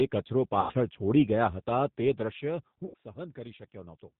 કચરો પાછળ છોડી ગયા હતા તે દૃશ્ય હું સહન કરી શક્યો નહોતો.